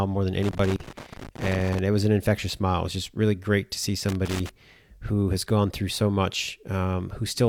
more than anybody. And it was an infectious smile. It's just really great to see somebody who has gone through so much, um, who still